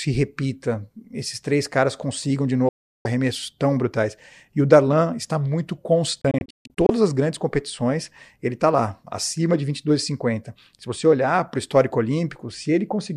se repita, esses três caras consigam de novo arremessos tão brutais. E o Darlan está muito constante. Em todas as grandes competições, ele está lá, acima de 22,50. Se você olhar para o histórico olímpico, se ele conseguir